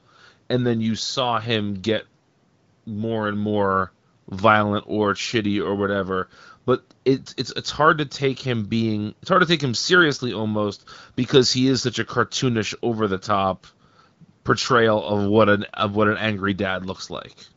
and then you saw him get more and more violent or shitty or whatever. But it's it's it's hard to take him being it's hard to take him seriously almost because he is such a cartoonish over the top portrayal of what an of what an angry dad looks like.